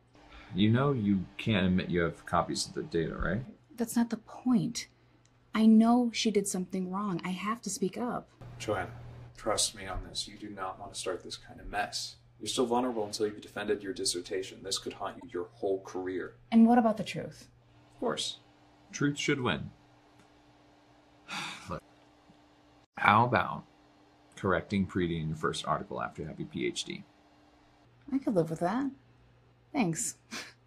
You know you can't admit you have copies of the data, right? That's not the point. I know she did something wrong. I have to speak up. Joanne, trust me on this. You do not want to start this kind of mess. You're still vulnerable until you've defended your dissertation. This could haunt your whole career. And what about the truth? Of course. Truth should win. how about correcting Preeti in your first article after you have your PhD. I could live with that. Thanks.